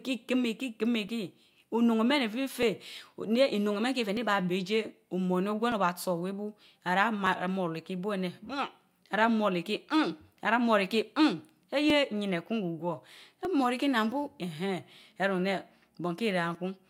kim ikii innun meh ifi feh neh, innun meh keh feh néh ibaa béh ijie omomi obéhn oba tso weh bú aràh moóro iksi bu eneh nnm aráh moóró ikii nmmu ehyeh! iyineh kun gwugwo. amoów ikii nnan bu ennhen érun aneh bónkii irien kun.